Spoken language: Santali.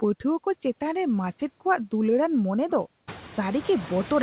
ᱯᱟᱹᱴᱷᱩᱣᱟᱹ ᱠᱚ ᱪᱮᱛᱟᱱ ᱨᱮ ᱢᱟᱪᱮᱫ ᱠᱚᱣᱟᱜ ᱫᱩᱞᱟᱹᱲᱟᱱ ᱢᱚᱱᱮ ᱫᱚ ᱥᱟᱹᱨᱤᱜᱮ ᱵᱚᱛᱚᱨᱟᱱᱟᱜ